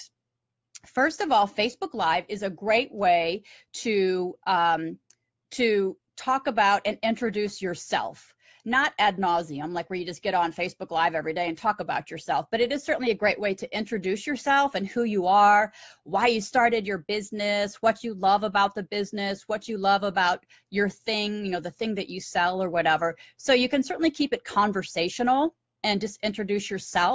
First of all, Facebook Live is a great way to um, to talk about and introduce yourself not ad nauseum, like where you just get on Facebook Live every day and talk about yourself, but it is certainly a great way to introduce yourself and who you are, why you started your business, what you love about the business, what you love about your thing, you know, the thing that you sell or whatever. So you can certainly keep it conversational and just introduce yourself.